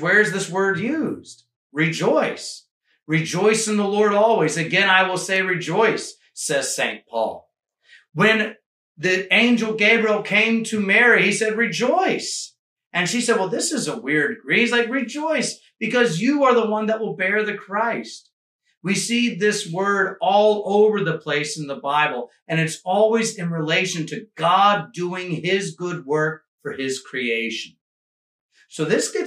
where is this word used? Rejoice. Rejoice in the Lord always. Again, I will say rejoice, says St. Paul. When the angel Gabriel came to Mary. He said, Rejoice. And she said, Well, this is a weird greeting. He's like, Rejoice, because you are the one that will bear the Christ. We see this word all over the place in the Bible, and it's always in relation to God doing his good work for his creation. So, this gets